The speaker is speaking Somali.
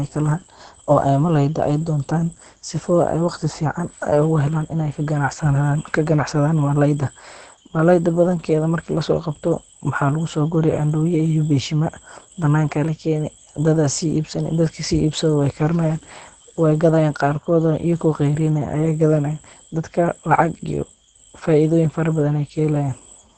kalaxan, oo ay malayda ay dontan, sifoo oo wagti fican ay uhelan, inay kaqanacsadan malayda, malayda badankeda marka lasogabto, maxa lagusoguri andowya iyo beshima, bananka lakeni, dad aya sii ibsani, dadki sii ibsado way karinayan, way gadayaan, qaarkodu nah ayago qeyrin aya qadanayan, dadka lacag iyo faidoyin fatabadan ay kahelayan.